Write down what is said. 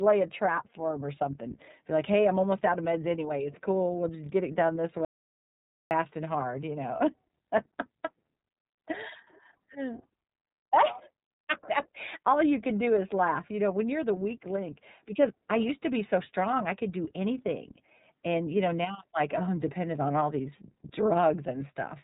lay a trap for him or something. Be like, hey, I'm almost out of meds anyway. It's cool. We'll just get it done this way. fast and hard, you know. All you can do is laugh, you know, when you're the weak link, because I used to be so strong, I could do anything. And, you know, now I'm like, oh, I'm dependent on all these drugs and stuff,